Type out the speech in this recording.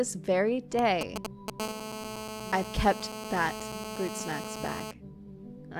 this very day, I've kept that fruit snacks bag, and